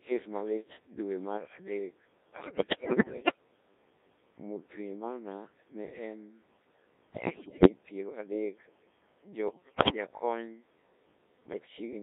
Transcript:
kes ma lit dwe mar adek. Anselme Mutuyimana ne en ja higni piero adek. jakony machiegni